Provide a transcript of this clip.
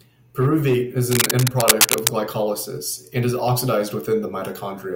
Pyruvate is an end product of glycolysis, and is oxidized within the mitochondria.